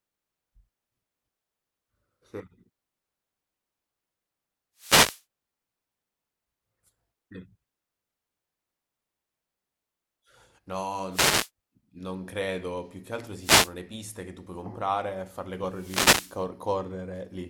Sì, sì. No, non non credo, più che altro esistono le piste che tu puoi comprare e farle correre lì, cor- correre lì.